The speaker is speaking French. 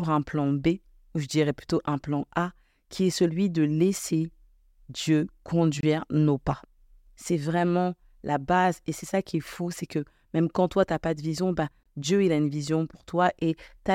un plan B, ou je dirais plutôt un plan A, qui est celui de laisser Dieu conduire nos pas c'est vraiment la base. Et c'est ça qu'il faut, c'est que même quand toi, tu n'as pas de vision, bah, Dieu, il a une vision pour toi et tu